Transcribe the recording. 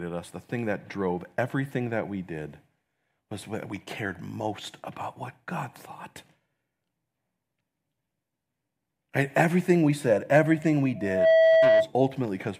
us, the thing that drove everything that we did was what we cared most about what God thought. Right? Everything we said, everything we did, it was ultimately because